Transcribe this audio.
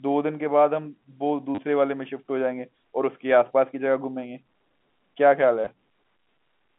दो दिन के बाद हम वो दूसरे वाले में शिफ्ट हो जाएंगे और उसके आसपास की जगह घूमेंगे क्या ख्याल है